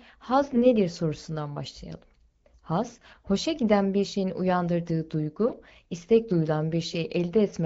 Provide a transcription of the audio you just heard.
haz nedir sorusundan başlayalım. Haz, hoşa giden bir şeyin uyandırdığı duygu, istek duyulan bir şeyi elde